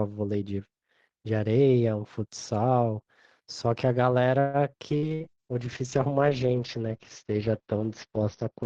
vôlei de, de areia, um futsal, só que a galera que o difícil é arrumar gente, né? Que esteja tão disposta